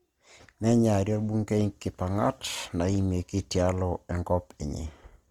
Neenyari orbungei inkipangat naimieki tialo enkop enye